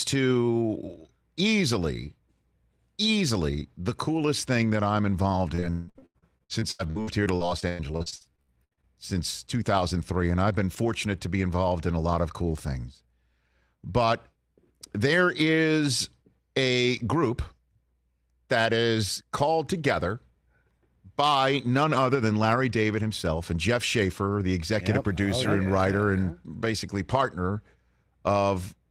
to easily, easily the coolest thing that I'm involved in since I've moved here to Los Angeles since 2003. And I've been fortunate to be involved in a lot of cool things. But there is a group that is called together by none other than Larry David himself and Jeff Schaffer, the executive yep. Oh, producer oh, yeah, and writer yeah, yeah. and basically partner of